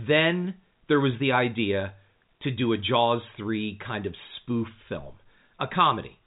then there was the idea to do a Jaws three kind of spoof film, a comedy